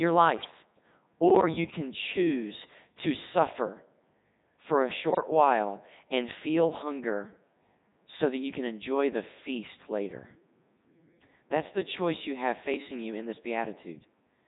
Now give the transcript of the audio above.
your life, or you can choose to suffer for a short while and feel hunger so that you can enjoy the feast later. That's the choice you have facing you in this beatitude.